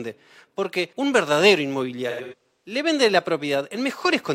vende, porque un verdadero inmobiliario le vende la propiedad en mejores